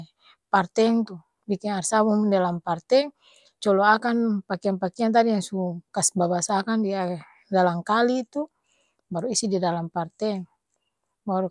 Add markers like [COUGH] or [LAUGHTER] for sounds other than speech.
[HESITATION] parteng tu, biking aer sabong dalam parteng, colo akan pakeang-pakeang tadi yang su kas babasa akang di ae dalang kali itu, baru isi di dalam parteng, baru